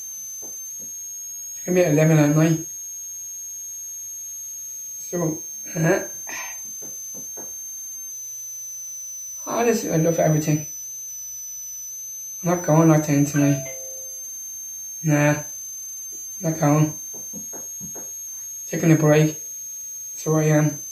it's going to be a lemon night. So uh, uh-huh. honestly, I love everything. I'm not going out to tonight. Nah, not going. Taking a break. So I am.